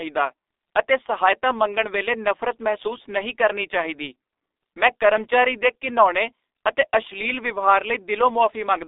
ਚਾਹੀਦਾ ਅਤੇ ਸਹਾਇਤਾ ਮੰਗਣ ਵੇਲੇ ਨਫ਼ਰਤ ਮਹਿਸੂਸ ਨਹੀਂ ਕਰਨੀ ਚਾਹੀਦੀ। ਮੈਂ ਕਰਮਚਾਰੀ ਦੇ ਘਿਣਾਉਣੇ ਅਤੇ ਅਸ਼ਲੀਲ ਵਿਵਹਾਰ ਲਈ ਦਿਲੋਂ ਮੁਆਫ਼ੀ ਮੰਗਦਾ